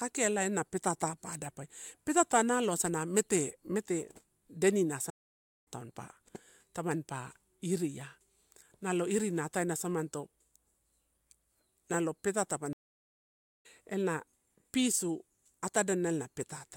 kakea ela ena petatai pa adapaia, petata nalo esana mete, mete denina asana taupa iria, tanampa iria nalo irina ataena tamanto nalo peta tamanpa na pisu atadana na petata,